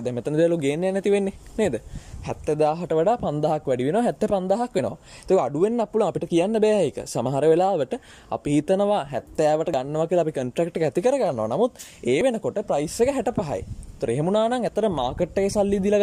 දැන් මෙතන දලු gain එක නැති වෙන්නේ නේද 70000ට වඩා 5000ක් වැඩි වෙනවා 75000ක් වෙනවා ඒක අඩු වෙන්න අපුලම අපිට කියන්න බෑ ඒක සමහර වෙලාවට අපි හිතනවා 70වට ගන්නවා කියලා අපි contract එක ඇති කර ගන්නවා නමුත් ඒ වෙනකොට price එක 65යි ත්‍රහෙමුණනම් ඇතර මාකටේ සල්ලි දිල